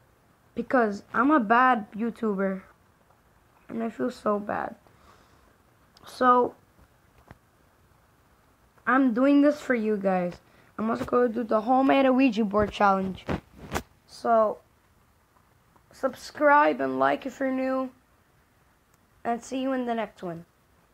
Because I'm a bad YouTuber. And I feel so bad. So, I'm doing this for you guys. I'm also going to do the homemade Ouija board challenge. So, subscribe and like if you're new. And see you in the next one.